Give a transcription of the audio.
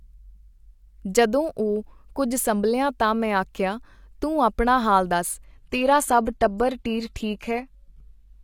ਜਦੋਂ ਉਹ ਕੁੱਝ ਸੰਭਲਿਆ ਤਾਂ ਮੈਂ ਆਖਿਆ, ਤੂੰ ਆਪਣਾ ਹਾਲ ਦੱਸ? ਤੇਰਾ ਸਭ ਟੱਬਰ ਟ੍ਹੀਰ ਠੀਕ ਐ?.